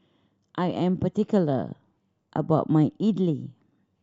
I am particular about my idly